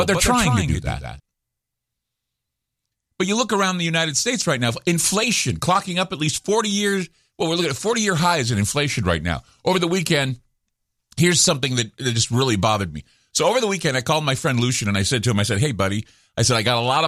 But they're trying to do that. But you look around the United States right now, inflation clocking up at least 40 years. Well, we're looking at 40 year highs in inflation right now. Over the weekend, here's something that, that just really bothered me. So over the weekend, I called my friend Lucian and I said to him, I said, hey, buddy, I said, I got a lot